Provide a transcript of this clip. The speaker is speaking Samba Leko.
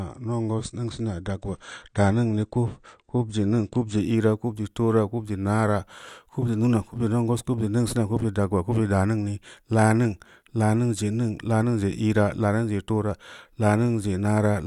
nongos, mingsena, dagula, daningni, kobi kob-je mingn, kob-je-iira, kob-je-toora, kob-je-naara kob-je-nunu, kobje-nongos, kob-je-dagula, kob-je-daaningni, laa-ningn laa ningn-je-ningn, laa-ningn-je-iira, laa-ningn-je-toora, laa-ningn-je-naara,